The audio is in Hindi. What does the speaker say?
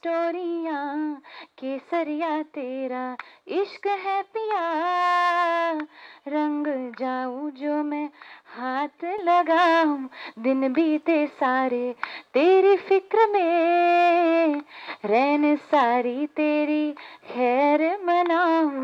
स्टोरिया केसरिया तेरा इश्क है पिया बीते सारे तेरी फिक्र में रैन सारी तेरी खैर मनाऊं